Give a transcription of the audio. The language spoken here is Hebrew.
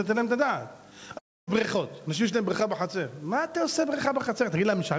לתת עליהם את הדעת. בריכות, אנשים יש להם בריכה בחצר. מה אתה עושה בריכה בחצר? תגיד להם, משעמם